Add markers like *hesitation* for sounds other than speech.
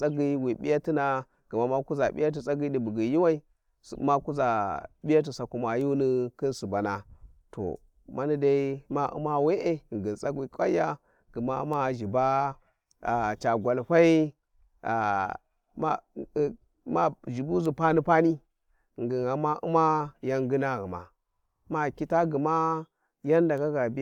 ﻿tsagyi wi pijahna gma makuga piyah tsagyi di bugyi yuuwais-ma kuza piyati Sakumayani khin suba na to manidai u`ma we`e ghingin tsagaji kwanya gma ma ghiba ce gwalfai a *hesitation* ma nama ghibuzı pani pani, ghingin ghan ma u`ma yan nginaghuma makita gma yan ndaka ga